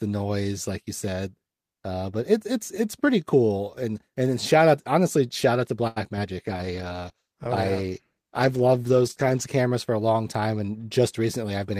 the noise, like you said. Uh, but it's it's it's pretty cool, and and shout out honestly, shout out to Black Magic. I uh, oh, I yeah. I've loved those kinds of cameras for a long time, and just recently I've been